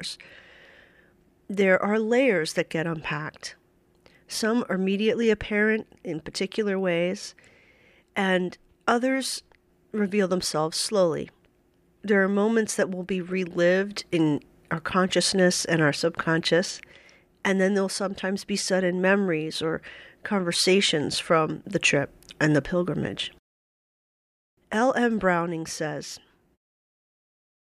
there are layers that get unpacked. Some are immediately apparent in particular ways, and others reveal themselves slowly. There are moments that will be relived in our consciousness and our subconscious. And then there'll sometimes be sudden memories or conversations from the trip and the pilgrimage. L.M. Browning says Many believe a pilgrimage